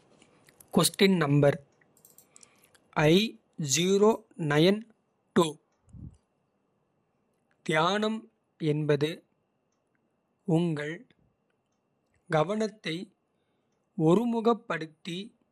தியானம் என்பது உங்கள் கவனத்தை ஒருமுகப்படுத்தி.